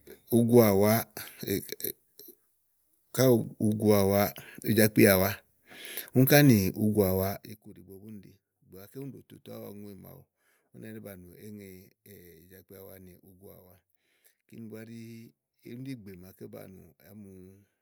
uguàwa ká uguàwa. ùjakpiàwa, úni ká nì uguàwa ikuɖìigbo búni ɖi. ìgbè màaké úni ɖòo toto áwaŋue màawu úni ɛɖí ba nù é ŋe ùjakpi àwa nì uguàwa. kíni búá ɖí úni ɖí ìgbè màaké ba nù ámu